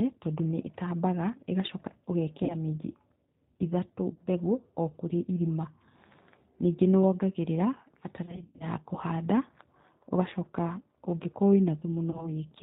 tondũ nĩ ĩtambaga ĩgacoka ũgekĩra minji ithatũ mbegũ o kũrĩ irima. Ningĩ nĩ wongagĩrĩra bataraitha ya kũhanda, ũgacoka ũngĩkorwo wĩna thumu no wĩkĩre,